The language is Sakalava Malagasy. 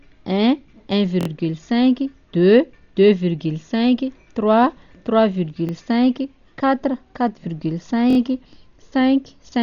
un, un virgule cinq, deux, deux virgule cinq, trois, trois virgule cinq, quatre, quatre virgule cinq, cinq, cinq